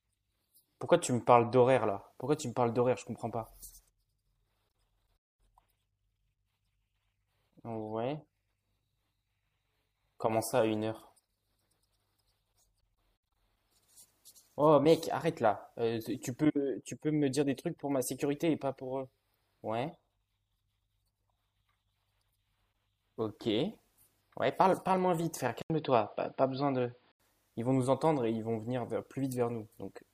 Pourquoi tu me parles d'horaire là? Pourquoi tu me parles d'horaire? Je comprends pas. Ouais. Comment ça à une heure? Oh, mec, arrête là. Euh, tu tu peux, tu peux me dire des trucs pour ma sécurité et pas pour eux. Ouais. Ok. Ouais, parle, parle moins vite, frère. Calme-toi. Pas, pas besoin de. Ils vont nous entendre et ils vont venir vers- plus vite vers nous. Donc